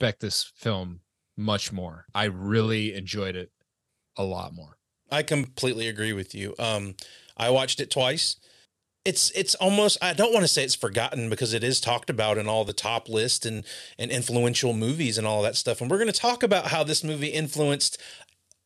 this film much more. I really enjoyed it a lot more. I completely agree with you. Um, I watched it twice. It's it's almost I don't want to say it's forgotten because it is talked about in all the top lists and and influential movies and all that stuff. And we're going to talk about how this movie influenced